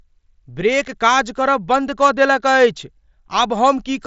Brake काज करब बन्द कऽ देलक अछि। आब हम की